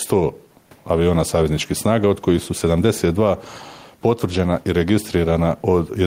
100 aviona savezničkih snaga, od kojih su 72 potvrđena i registrirana od